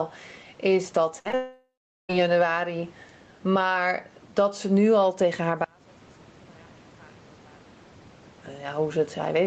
is dat, hè, januari. Maar dat ze nu al tegen haar baas had gezegd: van nou ja, ik ga in januari. Eh, hoe ze het zei, weet